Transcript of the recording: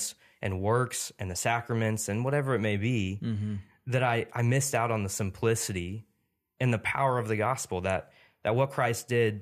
and works and the sacraments and whatever it may be mm-hmm. that I, I missed out on the simplicity and the power of the gospel that that what Christ did